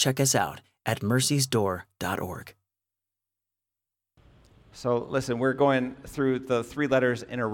check us out at mercysdoor.org. So, listen, we're going through the three letters in a